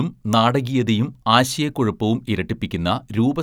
നാടകീയതയും ആശയക്കുഴപ്പവും ഇരട്ടിപ്പിക്കുന്ന